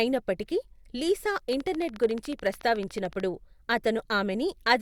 అయినప్పటికీ, Lisa internet గురించి ప్రస్తావించినప్పుడు అతను ఆమెని